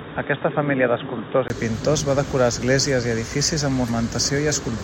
Aquesta família d'escultors i pintors va decorar esglésies i edificis amb ornamentació i escultura